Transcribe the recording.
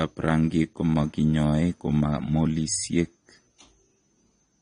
ab rangik komakinyoee koma molisiek